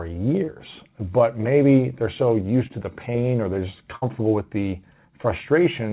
years. But maybe they're so used to the pain or they're just comfortable with the frustrations